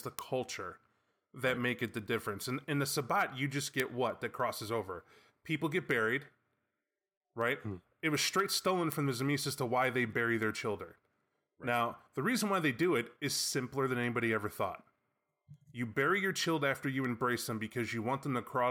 the culture that make it the difference. And in the Sabbat, you just get what that crosses over. People get buried, right? mm It was straight stolen from the Tzimisce to why they bury their children. Right. Now, the reason why they do it is simpler than anybody ever thought. You bury your child after you embrace them because you want them to crawl